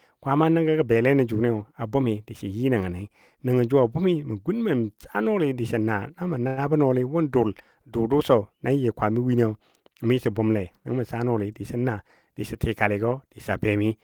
Kwaama nəngɔ gɔ bele nən jʊnɨ a bʊmʊ disən yɨ nəni nəngɔ jʊ a bʊmi mə gun mə sa nɔɔli disən na mə nabɔ nɔɔli wɔ n dʊl dʊdʊ so nan nyɨ kwani wini miso bʊmle nəngɔ mə saa nɔɔli disən naa disə tikaligɔ a bemi